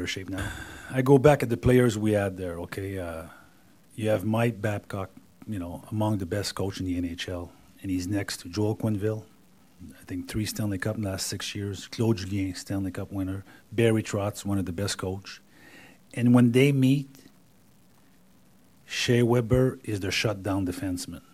shape now. I go back at the players we had there. Okay, uh, you have Mike Babcock, you know, among the best coach in the NHL, and he's next to Joel Quenneville. I think three Stanley Cup in the last six years. Claude Julien, Stanley Cup winner. Barry Trotz, one of the best coach. And when they meet, Shea Weber is the shutdown defenseman.